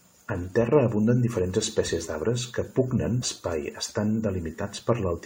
En terra abunden diferents espècies d'arbres que pugnen l'espai estan delimitats per